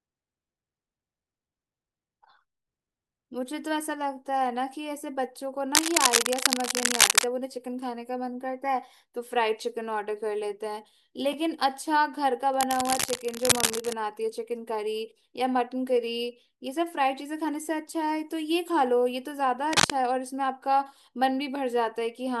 मुझे तो ऐसा लगता है ना कि ऐसे बच्चों को ना ये आइडिया समझ में नहीं आता जब उन्हें चिकन खाने का मन करता है तो फ्राइड चिकन ऑर्डर कर लेते हैं लेकिन अच्छा घर का बना हुआ चिकन जो मम्मी बनाती है चिकन करी या मटन करी ये सब फ्राइड चीजें खाने से अच्छा है तो ये खा लो ये तो ज्यादा अच्छा है और इसमें आपका मन भी भर जाता है कि